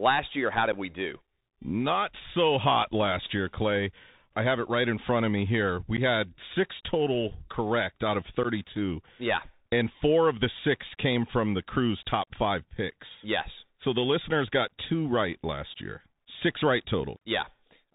Last year, how did we do? Not so hot last year, Clay. I have it right in front of me here. We had six total correct out of 32. Yeah and four of the six came from the crew's top five picks. Yes. So the listeners got two right last year, six right total. Yeah.